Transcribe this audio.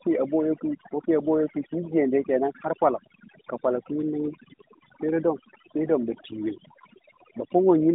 pu a boyokwii wou pu a boyokwii twii jediyei kenan ar palau, ka palau kwii ningi peradon sai don ba twii we ba punwe yino